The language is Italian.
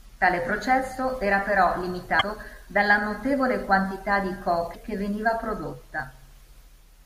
Tale processo era però limitato dalla notevole quantità di coke che veniva prodotta.